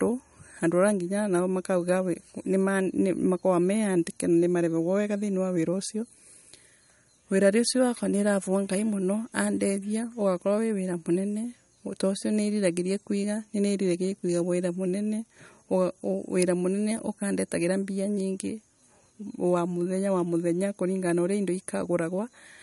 andu; andu aya riginya makaugaga nima makoragwa me andike na nimaragwa wega thiini wa wira ucio. Wirari ucio wakwa ni ravaa ngai muno andethie ugakorwawi wira Munene taucio. Niriragiria kwiga, niniriragiria kwira wira Munene. ukandetagira mbia nyingi wa muthenya coa muthenya kuringana na uria indo ikaguragwa,